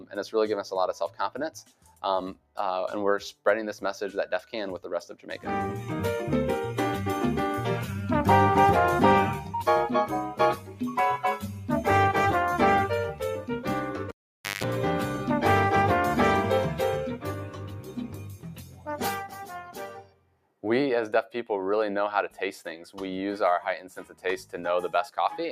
and it's really given us a lot of self-confidence. Um, uh, and we're spreading this message that deaf can with the rest of Jamaica. as deaf people really know how to taste things. We use our heightened sense of taste to know the best coffee